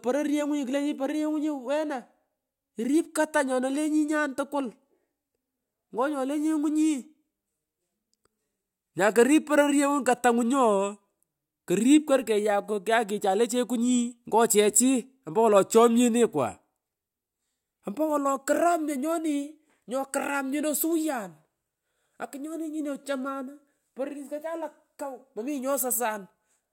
poroghengu nyi kulenjinyi poroghengu nyi wena irip kata nyona le nyinyan tukul ngo nyole nyengu nyi nyakorip phonge ngu katangunyi nyioo korap kor keyakwu kyakichay le cheku nyi ngo chechii ompowolo chomnyenekwa ompowolo koromnyo nyoni nyokaram nyino osuwayan akunyoni nyino ochoman pororis kachan lakaw mominye nyo sasan